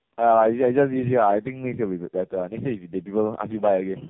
err it's just this year ah I think next year will be be better next year if people ask you buy again